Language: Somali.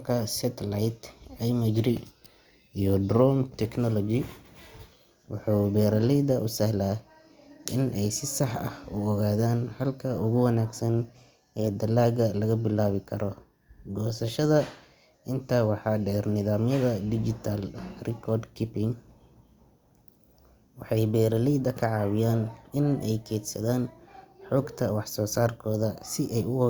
satellite imagery iyo drone technology wuxuu beraleyda u sahlaa in ay si sax ah u ogaadaan halka ugu wanaagsan ee dalagga laga bilaabi karo goosashada. Intaa waxaa dheer, nidaamyada digital record keeping waxay beeraleyda ka caawiyaan in ay kaydsadaan xogta wax-soo-saarkooda si ay u